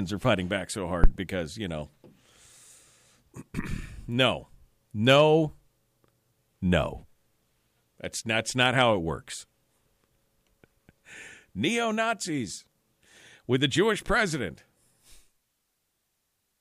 are fighting back so hard because you know. no, no, no. That's that's not how it works neo Nazis with a Jewish president.